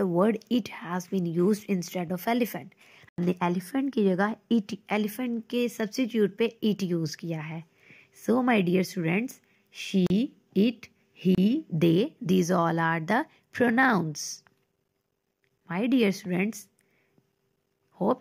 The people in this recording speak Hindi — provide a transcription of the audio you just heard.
Word it has been use instead of elephant हमने एलिफेंट की जगह इट एलिफेंट के सब्सिट्यूट पे इट यूज़ किया है so my dear students she it he, they, these all are the pronouns. My dear students, hope